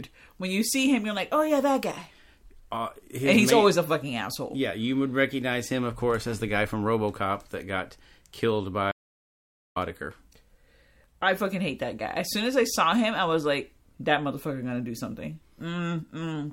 When you see him, you're like, oh yeah, that guy. Uh, and he's main, always a fucking asshole. Yeah, you would recognize him, of course, as the guy from RoboCop that got killed by Boddicker. I fucking hate that guy. As soon as I saw him, I was like, that motherfucker gonna do something. Mm, mm,